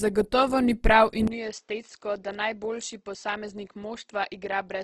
zagotovo ni prav in ni estetsko, da najboljši posameznik moštva igra